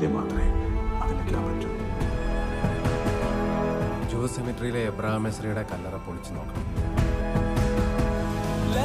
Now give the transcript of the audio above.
മാത്രമേ അതിന് കീഴടക്കാൻ പറ്റൂ ജോ സെമിട്രിയിലെ എബ്രാഹമേശ്രയുടെ കല്ലറ പൊളിച്ചു നോക്കണം